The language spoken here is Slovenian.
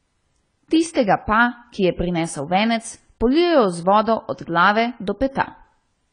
Tistega pa, ki je prinesel venec, polijejo z vodo od glave do peta.